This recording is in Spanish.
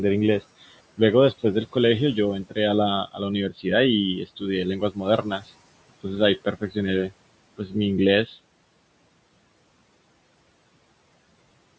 inglés. Luego, después del colegio, yo entré a la, a la universidad y estudié lenguas modernas. Entonces ahí perfeccioné pues mi inglés